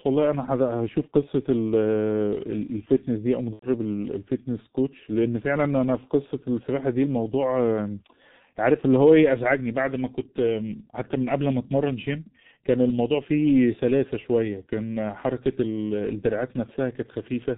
والله انا هد- هشوف قصه ال- ال- الفيتنس دي او مدرب ال- الفيتنس كوتش لان فعلا انا في قصه السباحه دي الموضوع آم، عارف اللي هو ايه ازعجني بعد ما كنت آم، حتى من قبل ما اتمرن جيم كان الموضوع فيه سلاسه شويه كان حركه ال- الدراعات نفسها كانت خفيفه